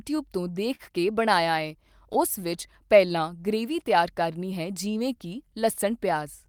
YouTube ਤੋਂ ਦੇਖ ਕੇ ਬਣਾਇਆ ਏ ਉਸ ਵਿੱਚ ਪਹਿਲਾਂ ਗ੍ਰੇਵੀ ਤਿਆਰ ਕਰਨੀ ਹੈ ਜਿਵੇਂ ਕੀ ਲਸਣ ਪਿਆਜ਼